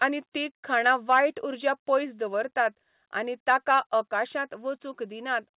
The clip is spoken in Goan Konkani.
आनी तीख खाणा वायट उर्जा पयस दवरतात आनी ताका अकाशांत वचूंक दिनात